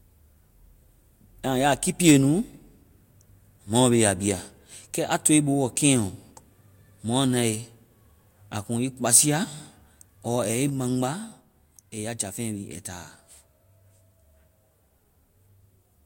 Bɛma ya kipie nu, mɔomɔ be a biia. Kɛ a toe ii boɔ keŋɔ, a kunŋ ii kpasia ɔɔ aa yɛ ii maŋgba, ai ya jafeŋ bi ai taa.